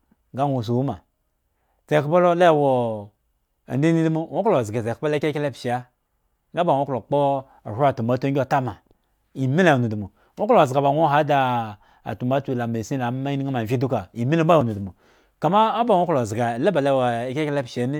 nya nwo si wu ma sehkpa lo le woo ndindimum nwo klo zga sekhpa lo kyeke pshe nga ba nwo klo kpoo okho atumatu ngi otama imii lo wo ndumdmu nw klo zga ba nwo hadaa atomatu la malin ama iriin ma mvye luka imii lo mbo la wo ndundmu kama oba nwo klo zga ele ba wo ekyekle pshe mi